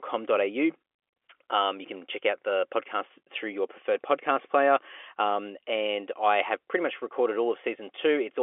selfstarter.com.au. Um, you can check out the podcast through your preferred podcast player. Um, and I have pretty much recorded all of season two. It's